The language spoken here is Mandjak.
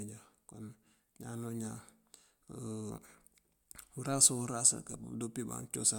njá. Kon ñaan o ñaan, urasa o rasa aka pëdupíban cosan